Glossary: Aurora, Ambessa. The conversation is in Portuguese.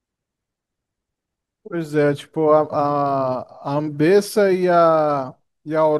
pois é, tipo, a, a, a Ambessa e a, e a Aurora